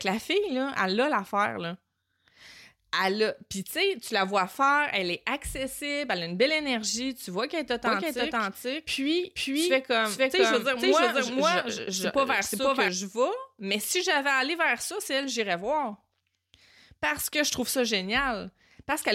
que la fille, là, elle a l'affaire, là elle a, puis tu sais, tu la vois faire, elle est accessible, elle a une belle énergie, tu vois qu'elle est authentique, puis tu fais comme, tu sais, je veux dire, moi, je, je c'est pas vers ça que je vais, mais si j'avais allé vers ça, c'est elle, j'irais voir. Parce que je trouve ça génial. Parce qu'elle